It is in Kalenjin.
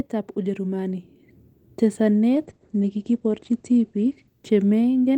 ab Ujerumani; Tesanet nekikiborchi tipiik chemengen